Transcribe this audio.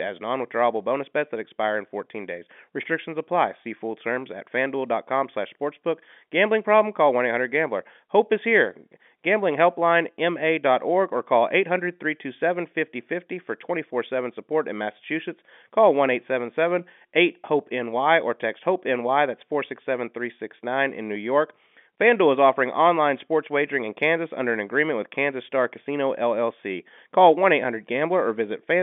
as non-withdrawable bonus bets that expire in 14 days. Restrictions apply. See full terms at fanduel.com slash sportsbook. Gambling problem? Call 1-800-GAMBLER. Hope is here. Gambling helpline ma.org or call 800-327-5050 for 24-7 support in Massachusetts. Call 1-877-8-HOPE-NY or text HOPE-NY. That's 467-369 in New York. FanDuel is offering online sports wagering in Kansas under an agreement with Kansas Star Casino LLC. Call 1-800-GAMBLER or visit